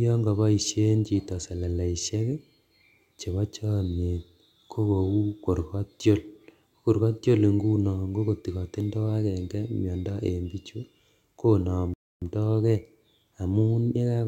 yon koboisien chito seleleisiek chebo chomnyet ko kou kor katiol. Kor katiol ingunon ko katindo agenge miondo en biichu konamndoke amun